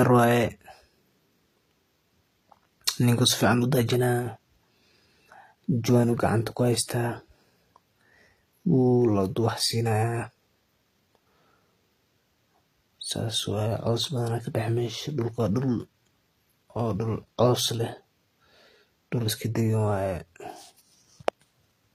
sas waye cos aya kabaxe waa dul cos leh dul iska dagan waye.